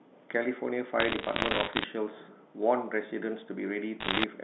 California fire department officials warned residents to be ready to leave